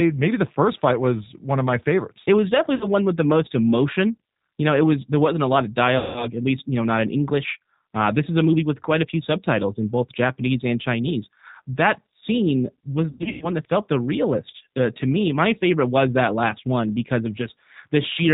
maybe the first fight was one of my favorites. It was definitely one with the most emotion. You know, it was there wasn't a lot of dialogue, at least you know, not in English. Uh, this is a movie with quite a few subtitles in both Japanese and Chinese. That scene was maybe the one that felt the realest uh, to me. My favorite was that last one because of just the sheer